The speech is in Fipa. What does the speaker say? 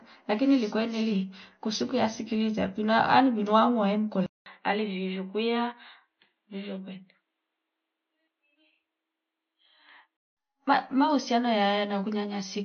lakini likweneli kusuku yasikiliza twino ali vino wangae nkola ali vivyo kwia vivyo kwele, ma- mahusiano yayana kwinya nyanyasika